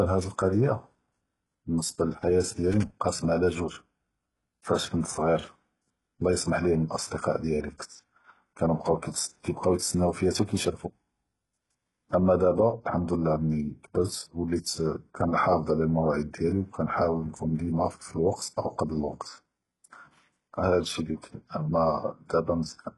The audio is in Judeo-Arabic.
לדה’ק אלקצ’יה, באלניסבה לחיאתי דיאלי מנקסמה עלא זוג, פאש כנת סג’יר אללה יסמה להם אלאסד’קה דיאלי כאן כיבקאוו יסתנאוו פיה חתה כישרפו, אמא דאבא אלחמדוליללה, מין כברת ולט כנהפ’ז עלא אלמוואעיד דיאלי או כנה’ואול נكون דימה פ אלוווקט או קבל אלוווקט, הד’אק אלש’י אלי כאן, אמא דאבא.